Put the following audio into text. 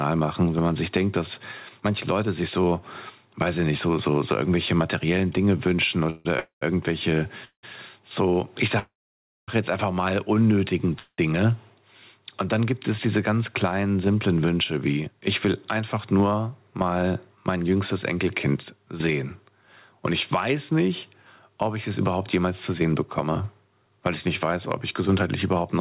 machen, wenn man sich denkt, dass manche Leute sich so, weiß ich nicht, so, so, so irgendwelche materiellen Dinge wünschen oder irgendwelche so, ich sage jetzt einfach mal, unnötigen Dinge. Und dann gibt es diese ganz kleinen, simplen Wünsche wie, ich will einfach nur mal mein jüngstes Enkelkind sehen. Und ich weiß nicht, ob ich es überhaupt jemals zu sehen bekomme, weil ich nicht weiß, ob ich gesundheitlich überhaupt noch